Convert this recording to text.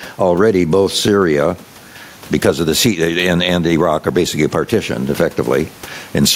Already, both Syria, because of the sea, and, and Iraq are basically partitioned effectively. In